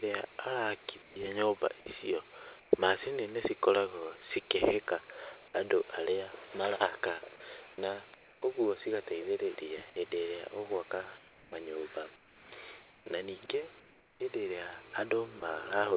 ĩrĩa araakithia nyũmba icio macini nĩ cikoragwo cikĩhĩka andũ arĩa maraaka, na ũguo cigateithĩrĩria hĩndĩ ĩrĩa ũgwaka manyũmba. Na nyingĩ hĩndĩ ĩrĩa andũ marahũthĩra